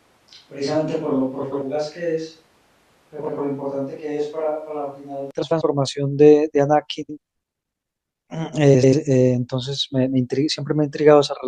precisamente por lo, por lo fugaz que es, pero por lo importante que es para, para la final transformación de, de Anakin. Eh, eh, entonces, me, me intri- siempre me ha intrigado esa